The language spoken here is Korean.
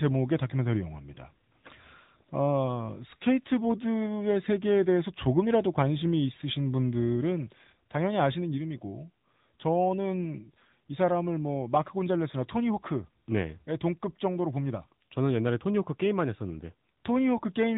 제목의 다큐멘터리 영화입니다. 어, 스케이트보드의 세계에 대해서 조금이라도 관심이 있으신 분들은 당연히 아시는 이름이고 저는 이 사람을 뭐 마크 곤잘레스나 토니 호크의 네. 동급 정도로 봅니다. 저는 옛날에 토니 호크 게임만 했었는데. 토니호크 게임